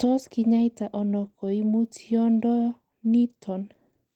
Tot kinyaita ono koimutiondoniton?